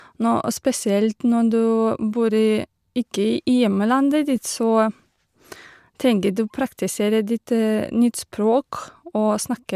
nå Og spesielt når du bor i ikke i hjemlandet ditt, så trenger du praktisere ditt nytt språk og snakket